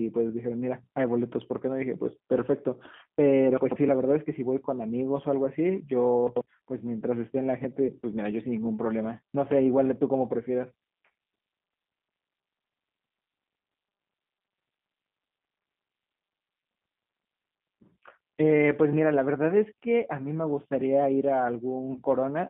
pues dijeron, mira, hay boletos, ¿por qué no? Dije, pues perfecto, pero pues sí, la verdad es que si voy con amigos o algo así, yo pues mientras esté en la gente, pues mira, yo sin ningún problema. No sé, igual tú como prefieras. Eh, pues mira, la verdad es que a mí me gustaría ir a algún Corona,